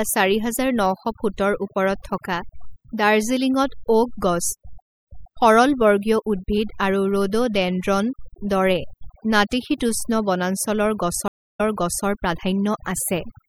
চাৰি হাজাৰ ন শ ফুটৰ ওপৰত থকা দাৰ্জিলিঙত অ'ক গছ সৰলবৰ্গীয় উদ্ভিদ আৰু ৰড'ডেনড্ৰন দৰে নাতিশীতোষ্ণ বনাঞ্চলৰ গছৰ প্ৰাধান্য আছে।